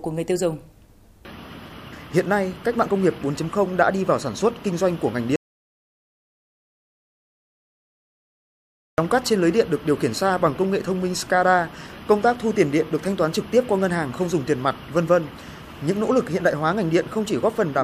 của người tiêu dùng. Hiện nay, cách mạng công nghiệp 4.0 đã đi vào sản xuất kinh doanh của ngành điện đóng cắt trên lưới điện được điều khiển xa bằng công nghệ thông minh SCADA. Công tác thu tiền điện được thanh toán trực tiếp qua ngân hàng không dùng tiền mặt, vân vân. Những nỗ lực hiện đại hóa ngành điện không chỉ góp phần đảm